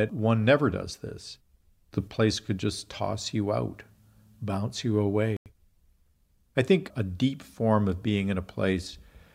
one never does this. The place could just toss you out, bounce you away. I think a deep form of being in a place